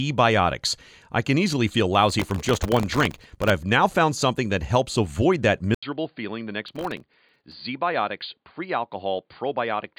ZBiotics. I can easily feel lousy from just one drink, but I've now found something that helps avoid that miserable feeling the next morning. ZBiotics pre alcohol probiotic